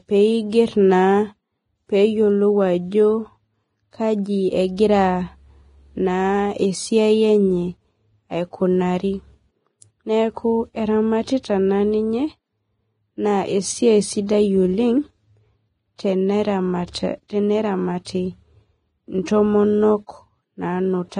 peiger na peyiolou ajo kai egira esiai enye aikunari neaku eramatita taa ninye na esiai sidai oleng teneramati ntomonok naanutaro.